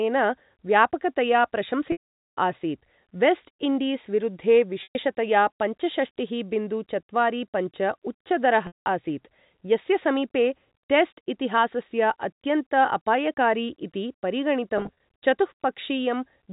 व्यापकतया प्रशंसितः आसीत्, वेस्ट् इण्डीस् विरुद्धे विशेषतया पञ्चषष्टिः बिन्दु चत्वारि पञ्च उच्चदरः आसीत् , यस्य समीपे टेस्ट् इतिहासस्य अत्यन्त अपायकारी इति परिगणितं चतुः पक्षीयं